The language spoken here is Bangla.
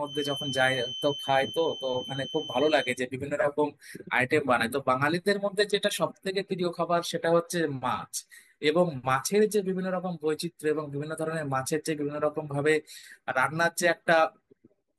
মধ্যে যখন যাই তো খাই তো তো ওখানে খুব ভালো লাগে যে বিভিন্ন রকম আইটেম বানায় তো বাঙালিদের মধ্যে যেটা সব থেকে প্রিয় খাবার সেটা হচ্ছে মাছ এবং মাছের যে বিভিন্ন রকম বৈচিত্র্য এবং বিভিন্ন ধরনের মাছের যে বিভিন্ন রকম ভাবে রান্নার যে একটা